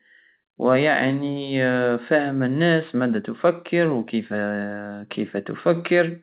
ويعني فهم الناس مادا تفكر وكيف- وكيف تفكر